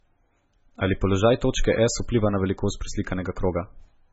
Ali položaj točke S vpliva na velikost preslikanega kroga?